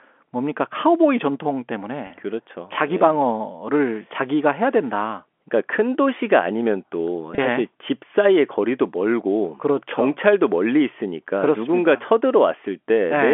뭡니까 카우보이 전통 때문에 그렇죠. 자기 예. 방어를 예. 자기가 해야 된다. 그러니까 큰 도시가 아니면 또 예. 사실 예. 집 사이의 거리도 멀고 그렇죠. 경찰도 멀리 있으니까 그렇습니다. 누군가 쳐들어왔을 때내